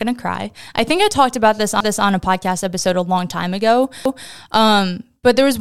gonna cry. I think I talked about this on a podcast episode a long time ago. Um, but there was